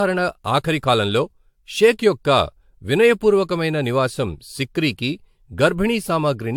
ఆఖరి కాలంలో షేక్ యొక్క వినయపూర్వకమైన నివాసం సిక్రీకి గర్భిణీ సామాగ్రిని